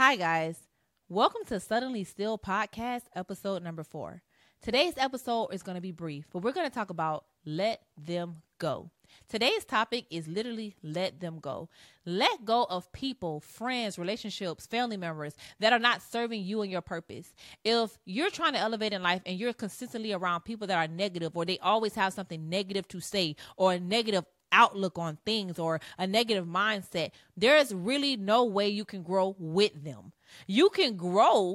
Hi, guys. Welcome to Suddenly Still Podcast, episode number four. Today's episode is going to be brief, but we're going to talk about let them go. Today's topic is literally let them go. Let go of people, friends, relationships, family members that are not serving you and your purpose. If you're trying to elevate in life and you're consistently around people that are negative or they always have something negative to say or negative outlook on things or a negative mindset, there is really no way you can grow with them. You can grow